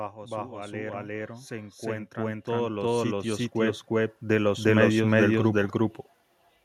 Bajo su alero se encuentran todos los sitios web de los medios del grupo.